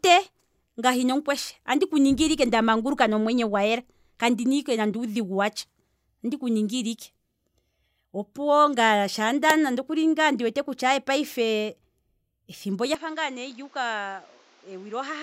nande otea, andiku ningile ndamanguluka ike nomwenyo gwayela, ngaye kiina mukweshe, kandina ike nande uudhigu watsha, andiku ningile ike, opuwo ngaye shaa nga ndi wete nande okuli kutya payife, ethimbo olyafa ngaa ne lyuuka, owili